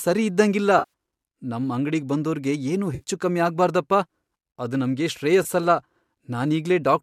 ಸರಿ ಇದ್ದಂಗಿಲ್ಲ, ನಮ್ ಅಂಗ್ಡಿಗ್ ಬಂದೋರ್ಗೆ ಏನೂ ಹೆಚ್ಚೂಕಮ್ಮಿ ಆಗ್ಬಾರ್ದಪ್ಪ, ಅದ್ ನಮ್ಗೆ ಶ್ರೇಯಸ್ಸಲ್ಲ, ನಾನೀಗ್ಲೇ